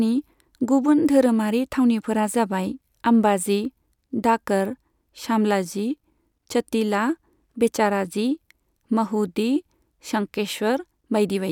गुबुन धोरोमारि थावनिफोरा जाबाय आम्बाजी, डाक'र, शामलाजी, च'टिला, बेचाराजी, महुदी, शंखेश्वर बायदि बायदि।